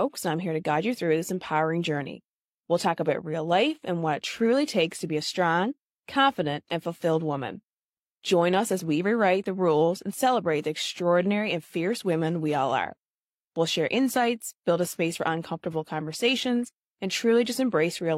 Stokes, and I'm here to guide you through this empowering journey. We'll talk about real life and what it truly takes to be a strong, confident, and fulfilled woman. Join us as we rewrite the rules and celebrate the extraordinary and fierce women we all are. We'll share insights, build a space for uncomfortable conversations, and truly just embrace real